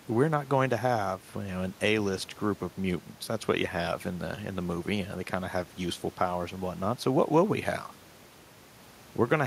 we're not going to have you know an A-list group of mutants. That's what you have in the in the movie. You know, they kind of have useful powers and whatnot. So what will we have? We're going to